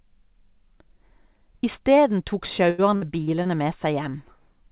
Isteden tok sjauerne bilene med seg hjem.